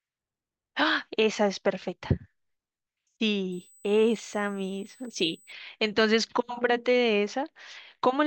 ¡Ah! Esa es perfecta. Sí, esa misma. Sí. Entonces cómprate de esa. ¿Cómo